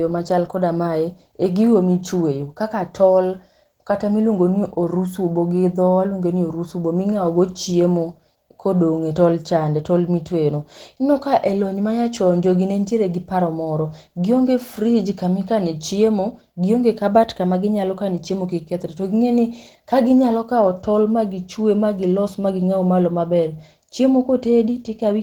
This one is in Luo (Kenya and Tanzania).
yo machal koda mae, e gigo michweyo. Kaka tol, kata miluongo ni orusubo, gidhowa waluonge ni orusubo ming'awo go chiemo kodong' e tol chande, tol mitweyo no. Ineno ka e lony manyachon jogi ne ntiere gi paro moro. Gionge frij kamikane chiemo, gionge kabat kama ginyalo kane chiemo kik kethre. To ging'e ni kaginyalo kawo tol ma gichwe ma ging'aw malo maber, chiemo kotedi tikawo